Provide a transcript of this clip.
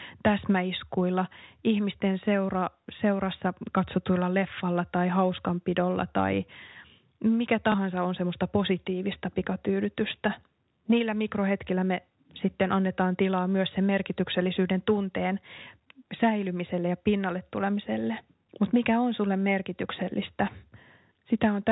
täsmäiskuilla, ihmisten seura, seurassa katsotuilla leffalla tai hauskanpidolla tai mikä tahansa on semmoista positiivista pikatyydytystä. Niillä mikrohetkillä me sitten annetaan tilaa myös sen merkityksellisyyden tunteen säilymiselle ja pinnalle tulemiselle – mutta mikä on sulle merkityksellistä? Sitä on